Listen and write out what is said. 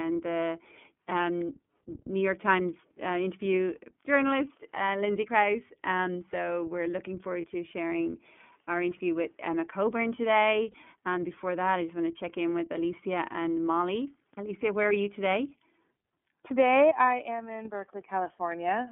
and the um, New York Times uh, interview journalist, uh, Lindsay Crouse. Um, so we're looking forward to sharing our interview with Emma Coburn today. And before that, I just want to check in with Alysia and Molly. Alysia, where are you today? Today, I am in Berkeley, California.